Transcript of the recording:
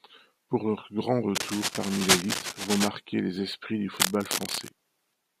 Pour leur grand retour parmi l'élite, vont marquer les esprits du football français.